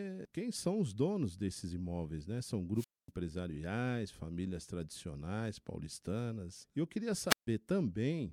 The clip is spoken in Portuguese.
quem são os donos desses imóveis, né? São grupos empresariais, famílias tradicionais, paulistanas. E eu queria saber também